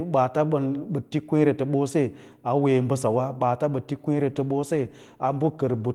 ɓaata ɓaan ti kwěěreteɓose a wee mbəsawa ɓaata ɓə ti kwěěreteɓose ɓə kər